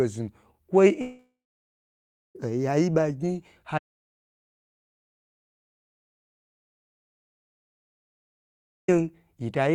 nu kwo nkni oyayi ba gyn ha yitayen yita